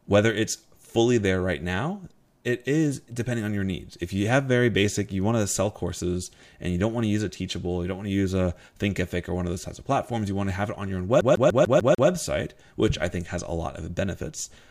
whether it's fully there right now, it is depending on your needs. If you have very basic, you want to sell courses and you don't want to use a Teachable, you don't want to use a Thinkific or one of those types of platforms, you want to have it on your own website, which I think has a lot of benefits.